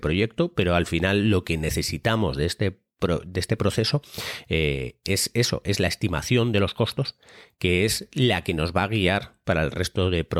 proyecto, pero al final lo que necesitamos de este, de este proceso eh, es eso, es la estimación de los costos, que es la que nos va a guiar para el resto de